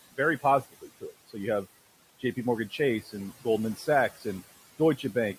very positively to it. So you have J.P. Morgan Chase and Goldman Sachs and Deutsche Bank